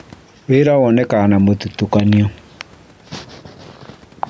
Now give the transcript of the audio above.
Wĩra wonekaga na mũthutũkanio